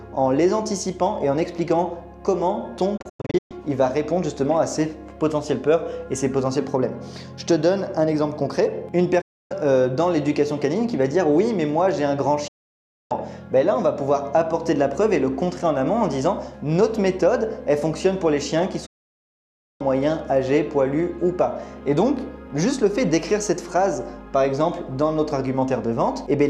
en les anticipant et en expliquant comment ton produit il va répondre justement à ses potentielles peurs et ses potentiels problèmes. Je te donne un exemple concret. Une personne euh, dans l'éducation canine qui va dire oui mais moi j'ai un grand chien Ben là on va pouvoir apporter de la preuve et le contrer en amont en disant notre méthode elle fonctionne pour les chiens qui soient moyens, âgés, poilus ou pas. Et donc Juste le fait d'écrire cette phrase, par exemple, dans notre argumentaire de vente, et eh bien